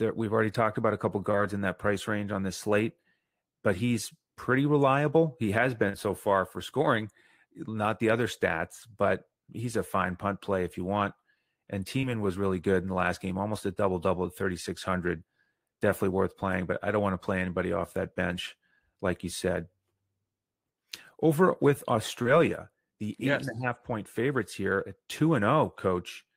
there, we've already talked about a couple guards in that price range on this slate, but he's pretty reliable. He has been so far for scoring, not the other stats, but he's a fine punt play if you want. And Thiemann was really good in the last game, almost a double double at 3,600. Definitely worth playing, but I don't want to play anybody off that bench, like you said. Over with Australia, the eight yes. and a half point favorites here at two and zero, oh, coach.